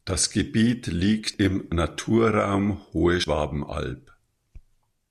Das Gebiet liegt im Naturraum Hohe Schwabenalb.